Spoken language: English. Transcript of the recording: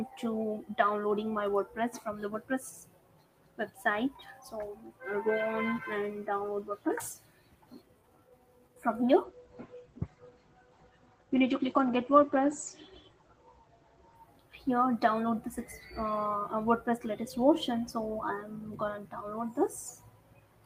to downloading my WordPress from the WordPress website so I'll uh, go on and download WordPress from here you need to click on get WordPress here download this uh, WordPress latest version so I'm gonna download this